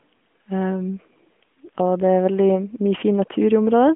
Og det er veldig mye fin natur i området.